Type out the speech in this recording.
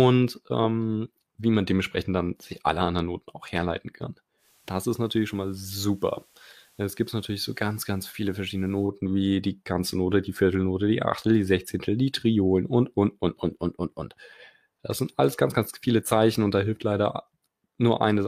und ähm, wie man dementsprechend dann sich alle anderen Noten auch herleiten kann. Das ist natürlich schon mal super. Es gibt natürlich so ganz, ganz viele verschiedene Noten, wie die ganze Note, die Viertelnote, die Achtel, die Sechzehntel, die Triolen und, und, und, und, und, und, und. Das sind alles ganz, ganz viele Zeichen und da hilft leider nur eine